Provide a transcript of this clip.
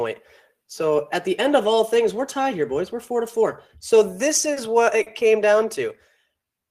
point. So at the end of all things, we're tied here, boys. We're four to four. So this is what it came down to.